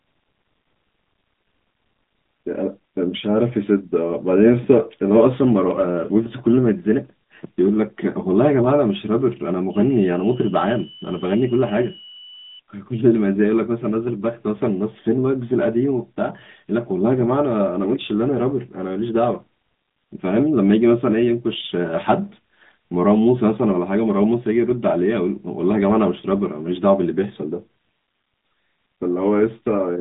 أنا- أنا مش عارف يسد اه بعدين لسه اللي هو اصلا مرو... آه، ويجز كل ما يتزنق يقول لك والله يا جماعه انا مش رابر انا مغني انا مطرب عام انا بغني كل حاجه كل ما زي يقول لك مثلا نزل بخت مثلا ناس فين ويجز القديم وبتاع يقول لك والله يا جماعه انا انا ما قلتش ان انا رابر انا ماليش دعوه فاهم لما يجي مثلا ايه ينكش حد مروان موسى مثلا ولا حاجه مروان موسى يجي يرد عليه يقول والله يا جماعه انا مش رابر انا ماليش دعوه باللي بيحصل ده فاللي هو يا اسطى